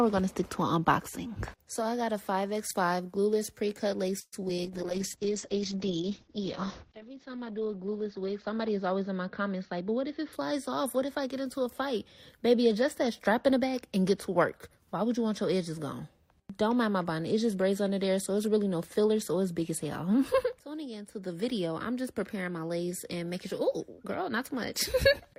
we're going to stick to an unboxing. So I got a 5x5 glueless pre-cut lace wig. The lace is HD. Yeah. Every time I do a glueless wig, somebody is always in my comments like, but what if it flies off? What if I get into a fight? Baby, adjust that strap in the back and get to work. Why would you want your edges gone? Don't mind my bonnet. It's just braids under there. So it's really no filler. So it's big as hell. so and again to the video, I'm just preparing my lace and making sure. Oh, girl, not too much. For